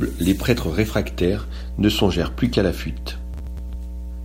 les prêtres réfractaires, ne songèrent plus qu'à la fuite.